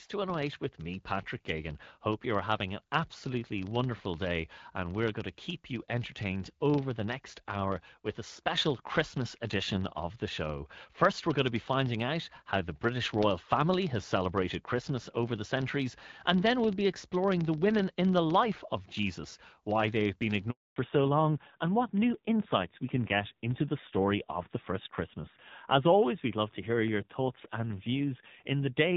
to 108 with me, Patrick Geoghegan. Hope you're having an absolutely wonderful day, and we're going to keep you entertained over the next hour with a special Christmas edition of the show. First, we're going to be finding out how the British royal family has celebrated Christmas over the centuries, and then we'll be exploring the women in the life of Jesus, why they've been ignored for so long, and what new insights we can get into the story of the first Christmas. As always, we'd love to hear your thoughts and views in the days